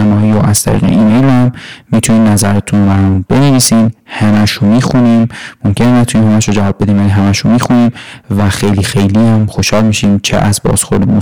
اجتماعی و از طریق ایمیل هم میتونین نظرتون رو برامون بنویسین همش رو میخونیم ممکن نتونیم همش رو جواب بدیم ولی همش رو میخونیم و خیلی خیلی هم خوشحال میشیم چه از بازخورد